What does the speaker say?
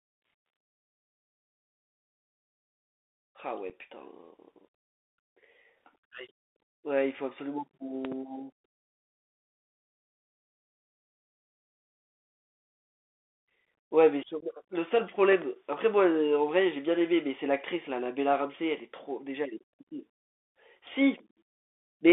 Ah ouais, putain. Ouais, il faut absolument qu'on- Ouais, mais sur- le seul problème. Après, moi, euh, en vrai, j'ai bien aimé, mais c'est l'actrice, là, la Bella Ramsey, elle est trop. Déjà, elle est. Si, Mais